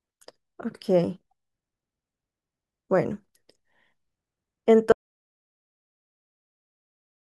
Ok, bueno. Entonces